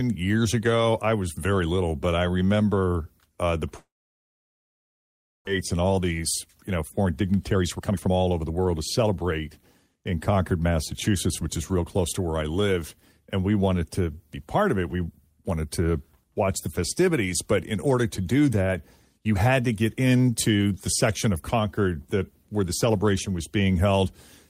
years ago, I was very little, but I remember uh, the States and all these you know foreign dignitaries were coming from all over the world to celebrate in Concord, Massachusetts, which is real close to where I live, and we wanted to be part of it. We wanted to watch the festivities, but in order to do that, you had to get into the section of Concord that where the celebration was being held